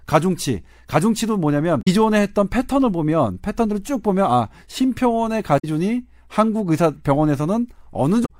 가중치 가중치도 뭐냐면 기존에 했던 패턴을 보면 패턴들을 쭉 보면 아 심평원의 가치 기준이 한국 의사 병원에서는 어느